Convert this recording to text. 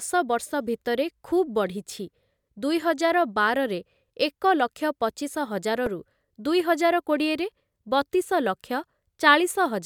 ଦଶ ବର୍ଷ ଭିତରେ ଖୁବ୍‌ ବଢ଼ିଛି ଦୁଇହଜାର ବାରରେ ଏକ ଲକ୍ଷ ପଚିଶ ହଜାରରୁ ଦୁଇହଜାର କୋଡ଼ିଏରେ ବତିଶ ଲକ୍ଷ ଚାଳିଶ